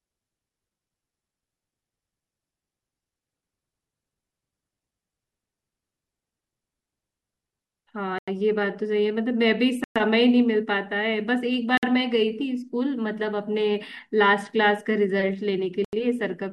हाँ ये बात तो सही है मतलब मैं भी समय नहीं मिल पाता है बस एक बार मैं गई थी स्कूल मतलब अपने लास्ट क्लास का रिजल्ट लेने के लिए सर का